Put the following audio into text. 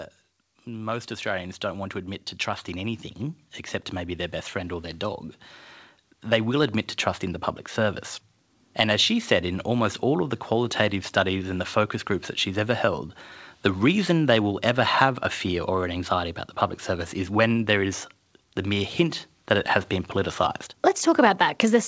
most Australians don't want to admit to trust in anything except maybe their best friend or their dog, they will admit to trust in the public service. And as she said, in almost all of the qualitative studies and the focus groups that she's ever held, the reason they will ever have a fear or an anxiety about the public service is when there is the mere hint that it has been politicised. Let's talk about that because the